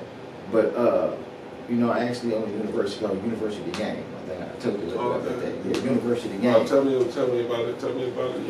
But, uh, you know, I actually own a university called University Game thing I told you about okay. that, that yeah, University Game. tell me, tell me about it. Tell me about it.